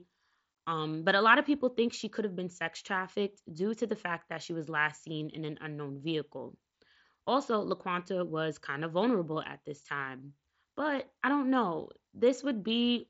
Um, but a lot of people think she could have been sex trafficked due to the fact that she was last seen in an unknown vehicle. Also, LaQuanta was kind of vulnerable at this time. But I don't know. This would be